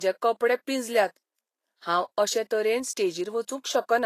कपडे पिंजल्यात. हांव अशे तरेन स्टेजीर वचूंक शकना.